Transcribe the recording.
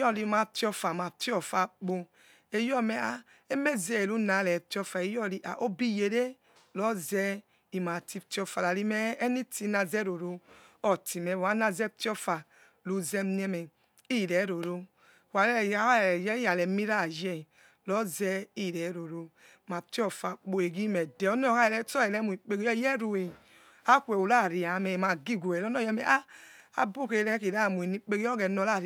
eyonimafiofa mafiopakpo eyome ha emeze irunavefafa yoniha ebilyone roze mati firfa rarimch engthing nazeroro otimewo anazefiofa ruzie mit me trerom waharereyo takes iranemirage wi rozeireronó egimede remoipeghoro yoni yerue akue urariamch magiwere abukh oneinamoinikpegura iye ogheniorarenikpeg